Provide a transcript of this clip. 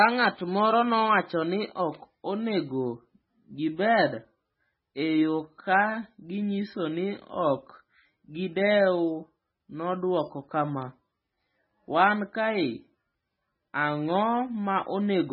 ng’at moro nowacho ni ok onego gibed e yo ka ginyiso ni ok gidew, nodwoko kama: “Wan kae, ang’o ma onego